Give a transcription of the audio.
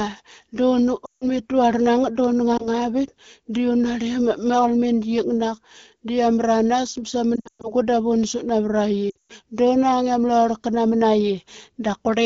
duna unmit tuarl nangat duna ngang avit de unarli ama qalmingi yaknak de yamranas ba samna ma munga davun sut navraqi. Dunang i ama namnaqi kurli